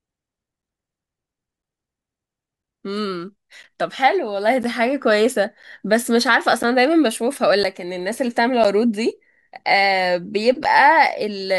امم طب حلو والله دي حاجة كويسة بس مش عارفة اصلا دايما بشوف هقولك ان الناس اللي بتعمل عروض دي آه بيبقى